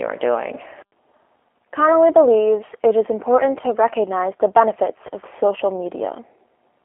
you were doing. Connolly believes it is important to recognize the benefits of social media.